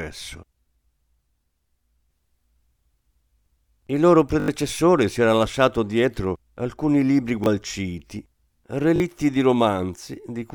progresso. Il loro predecessore si era lasciato dietro alcuni libri gualciti, relitti di romanzi di